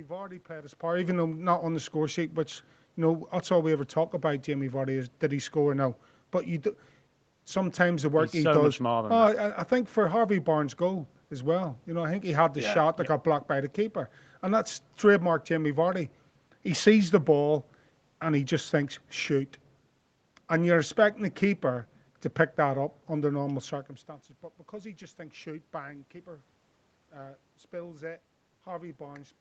Vardy played his part, even though not on the score sheet, which you know that's all we ever talk about. Jamie Vardy is did he score? No, but you do, sometimes the work He's he so does. oh, I, I, think for Harvey Barnes' goal as well. You know, I think he had the yeah, shot that yeah. got blocked by the keeper, and that's trademark Jamie Vardy. He sees the ball, and he just thinks shoot and you're expecting the keeper to pick that up under normal circumstances. But because he just thinks shoot, bang, keeper uh, spills it, Harvey Barnes,